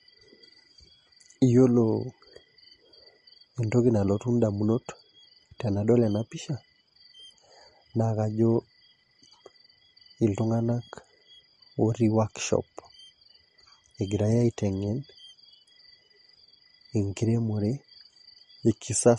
iyiolo entoki nalotu damunot tenadol ena pisha naa kajo, iltunganak otii workshop egirae aitengen',enkiremore ekisasa,